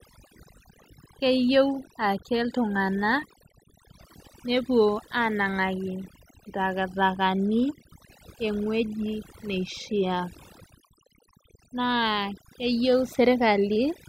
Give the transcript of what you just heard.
keyeu ake iltung'anak nepuo anang'aku iltaktakani eweji neishaa. Naa keyeu serikali